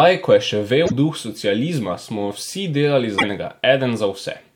ko je še vel duh socializma, smo vsi delali enega, eden za vse.